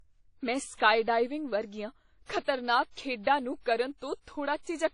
ਮੈਂ ਸਕਾਈਡਾਈਵਿੰਗ ਵਰਗੀਆਂ ਖ਼ਤਰਨਾਕ ਖੇਡਾਂ ਨੂੰ ਕਰਨ ਤੋਂ ਥੋੜ੍ਹਾ ਝਿਜਕਦਾ